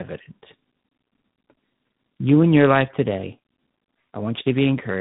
evident. You in your life today, I want you to be